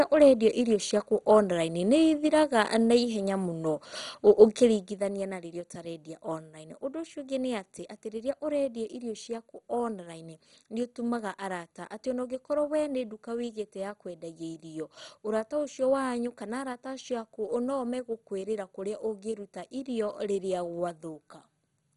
ũrendia irio ciaku online, nĩ ithiraga naihenya mũno ũ, ũkĩringithania na rĩrĩa ũtarendia online. Ũndũ ũcio ũngĩ nĩatĩ, atĩ rĩrĩa ũrendia irio ciaku online nĩ ũtumaga arata, atĩ ona ũngĩkorwo wee nĩ nduka wĩigĩte ya kwendagia irio, ũrata ũcio wanyu, kana arata acio aku oo noo megũkwirĩra kũrĩa ũngĩruta irio rĩrĩa gwathũka.